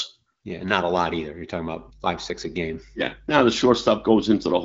Yeah, not a lot either. You're talking about five, six a game. Yeah. Now the shortstop goes into the